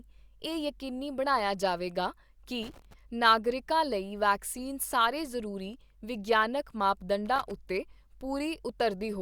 ਇਹ ਯਕੀਨੀ ਬਣਾਇਆ ਜਾਵੇਗਾ ਕਿ ਨਾਗਰਿਕਾਂ ਲਈ ਵੈਕਸੀਨ ਸਾਰੇ ਜ਼ਰੂਰੀ ਵਿਗਿਆਨਕ ਮਾਪਦਡਾਂ ਉੱਤੇ ਪੂਰੀ ਉਤਰਦੀ